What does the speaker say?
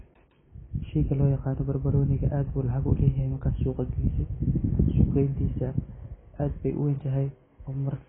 ,sheyga loyaqano barbaroniga aad ayuu lacaag uleyahay marka suqaa geysiid, suuq gentisa aad beey uwentahay, mararka